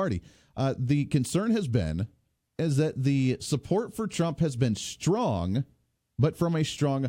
Party. Uh, the concern has been is that the support for Trump has been strong, but from a strong